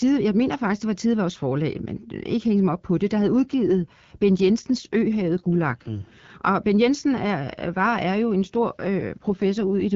tid, jeg mener faktisk, det var tid vores forlag, men ikke hænge mig op på det, der havde udgivet Ben Jensens Øhavet Gulag. Mm. Og Ben Jensen er, var, er jo en stor øh, professor ud i